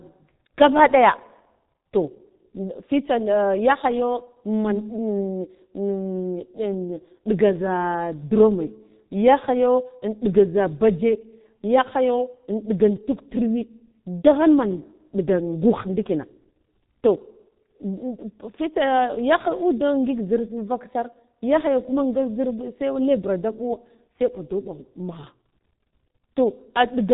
ngabo ɗaya toh fitsa yahayo man ndiga zha durome yakho yo man ndiga zha baje yakhayo ndiga intuk turmi daghan man ndiga ngugh ndikina toh fitsa yagh ude ngik zhir unvaksar yakhaya kuma nga zhir se lebura da ɓu se ɓadoɓa mugha toh adinga